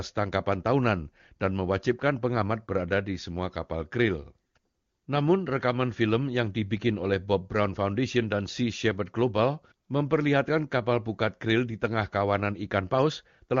tangkapan tahunan dan mewajibkan pengamat berada di semua kapal krill. Namun rekaman film yang dibikin oleh Bob Brown Foundation dan Sea Shepherd Global memperlihatkan kapal pukat krill di tengah kawanan ikan paus telah